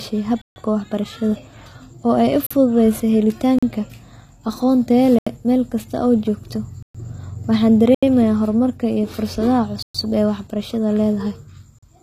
seyabka waxbarashada oo ay u futhutheysay helitanga aqoonteda meelksata oo joktoh waxan dareemaha hurmarka iyo fursadaha cususb ee waxbarashada leedahay.